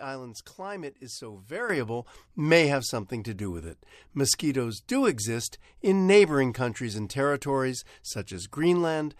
island's climate is so variable may have something to do with it. Mosquitoes do exist in neighboring countries and territories such as Greenland